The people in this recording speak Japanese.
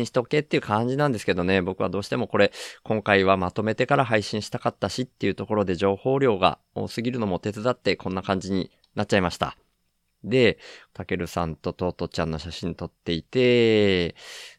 しておけっていう感じなんですけどね、僕はどうしてもこれ、今回はまとめてから配信したかったしっていうところで情報量が多すぎるのも手伝ってこんな感じになっちゃいました。で、たけるさんととうとちゃんの写真撮っていて、